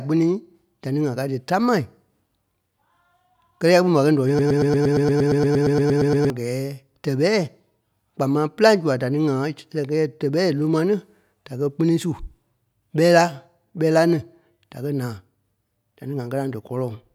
kpínii dani-ŋa ka tí. Dítamaai. Kɛ́lɛ nya kpîŋ ḿva kɛ̂ nɔɔi su a gɛɛ tɛɓɛi, kpaŋ máŋ pîlaŋ sua dani-ŋa sɛŋ kɛɛ yɛ̂ɛ tɛɓɛi, loma-ni, da kɛ́ kpíni su ɓɛ̂la, ɓɛ́la-ni da kɛ̂ naa da-ni ŋa kɛ̀ la díkɔlɔŋ.